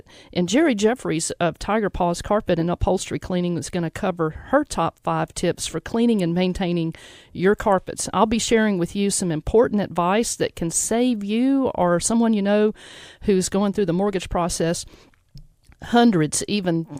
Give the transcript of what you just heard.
And Jerry Jeffries of Tiger Paws Carpet and Upholstery Cleaning is going to cover her top five tips for cleaning and maintaining your carpets. I'll be sharing with you some important advice that can save you or someone you know who's going through the mortgage process hundreds, even